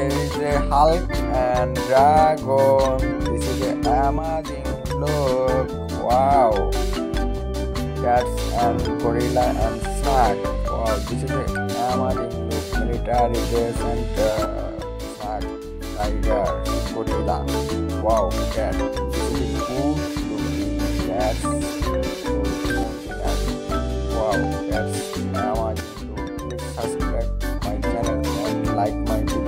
is a hulk and dragon this is an amazing look wow cats and gorilla and shark wow this is an amazing look military dress and uh, shark tiger gorilla wow cat